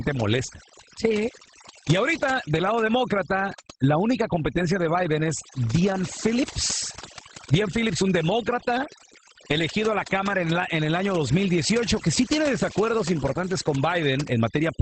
molesta. Sí. Y ahorita, del lado demócrata, la única competencia de Biden es Dianne Phillips. Dean Phillips, un demócrata, elegido a la Cámara en, en, el año 2018, que sí tiene desacuerdos importantes con Biden en materia